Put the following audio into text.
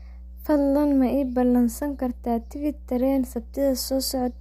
fadlan ma ii ballansan kartaa tigidh tareen sabtida soo socota